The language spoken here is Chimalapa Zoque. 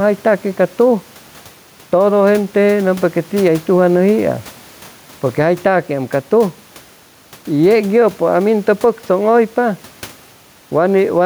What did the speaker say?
jay taque ca tuj todo gente nʉmpa que ti jay tujanʉjiam porque jay taqueam ca tuj y yec yʉpu amintʉ pʉctzʉmʉypa wa ni wa